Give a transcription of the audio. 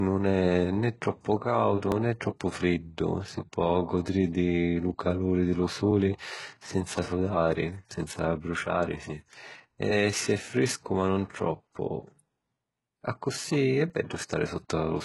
nun è ne troppu càudu ne troppu friddu, si po gòdiri lu caluri di lu suli senza sudari, senza abbruciàrisi, e si è friscu ma non troppu, accussì è bellu stari sutta lu